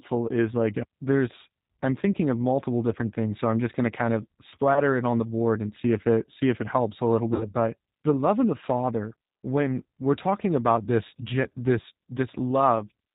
helpful is like there's I'm thinking of multiple different things, so I'm just going to kind of splatter it on the board and see if it see if it helps a little bit. But the love of the Father, when we're talking about this this this love